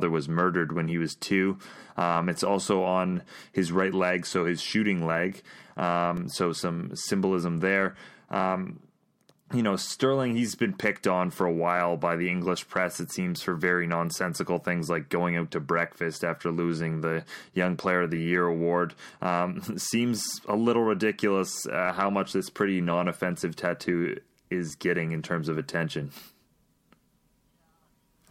was murdered when he was two. Um, it's also on his right leg, so his shooting leg. Um, so some symbolism there. Um, you know, Sterling, he's been picked on for a while by the English press, it seems, for very nonsensical things like going out to breakfast after losing the Young Player of the Year award. Um, seems a little ridiculous uh, how much this pretty non offensive tattoo is getting in terms of attention.